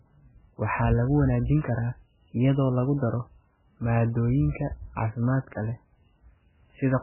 waxaa lagu wanaajin karaa iyadoo lagu daro maaddooyinka caafimaadka leh sida